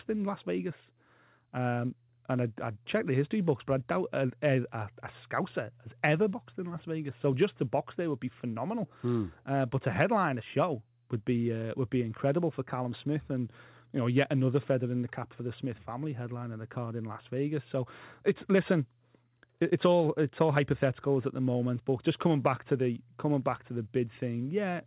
in Las Vegas. Um, and I, I checked the history books, but I doubt a, a, a, Scouser has ever boxed in Las Vegas. So just to box there would be phenomenal. Hmm. Uh, but to headline a show would be uh, would be incredible for Callum Smith and you know yet another feather in the cap for the Smith family headline and a card in Las Vegas. So it's listen, it's all it's all hypotheticals at the moment. But just coming back to the coming back to the bid thing, yeah,